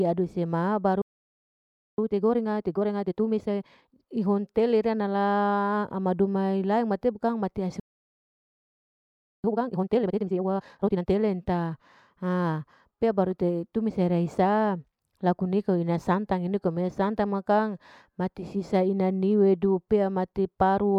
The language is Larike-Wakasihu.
iadusema baru ite goreng nga, ite goreng nga ite tumise, ihontele ranala, ama duma milae bukang mate asahubu kang ihontele matete masi hese hauhua roti nantelenta, ha pea baru tumis teraisa laku nikome ina santang mati sisa ina niwedu pea, mati parua,